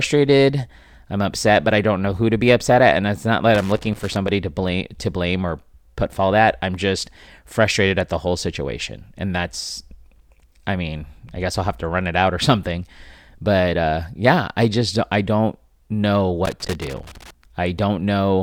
frustrated. I'm upset, but I don't know who to be upset at. And it's not that I'm looking for somebody to blame to blame or put fault at. I'm just frustrated at the whole situation. And that's I mean, I guess I'll have to run it out or something. But uh, yeah, I just I don't know what to do. I don't know